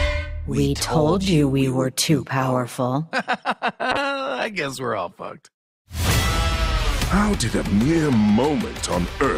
we told you we were too powerful. I guess we're all fucked. How did a mere moment on Earth